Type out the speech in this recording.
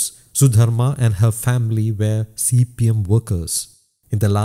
Sudharma and her family were CPM workers. In the